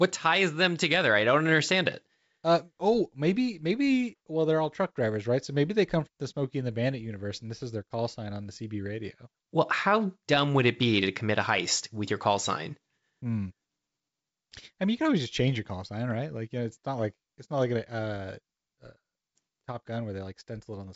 What ties them together? I don't understand it. Uh, oh, maybe, maybe. Well, they're all truck drivers, right? So maybe they come from the Smokey and the Bandit universe, and this is their call sign on the CB radio. Well, how dumb would it be to commit a heist with your call sign? Hmm. I mean, you can always just change your call sign, right? Like, you know, it's not like it's not like a uh, uh, Top Gun where they like stencil it on the